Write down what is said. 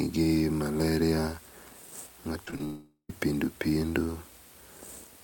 nigi maleria, ng'ato kipindupindu to